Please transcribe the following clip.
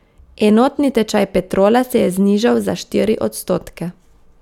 Enotni tečaj Petrola se je znižal za štiri odstotke.